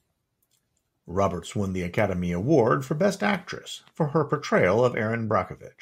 Roberts won the Academy Award for Best Actress for her portrayal of Erin Brockovich.